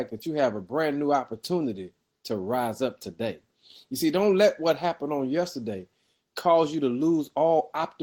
that you have a brand new opportunity to rise up today. You see, don't let what happened on yesterday cause you to lose all